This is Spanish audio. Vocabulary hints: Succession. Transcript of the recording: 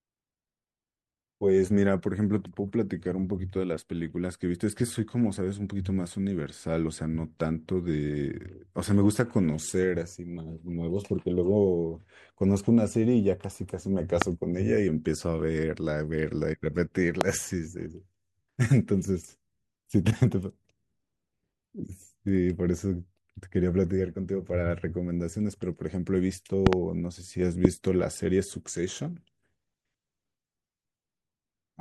Pues mira, por ejemplo, te puedo platicar un poquito de las películas que he visto. Es que soy, como sabes, un poquito más universal, o sea, no tanto de... O sea, me gusta conocer así más nuevos, porque luego conozco una serie y ya casi, casi me caso con ella y empiezo a verla, a verla y repetirla. Sí, sí, sí. Entonces, sí, te- te- sí, por eso te quería platicar contigo para recomendaciones, pero por ejemplo, he visto, no sé si has visto la serie Succession.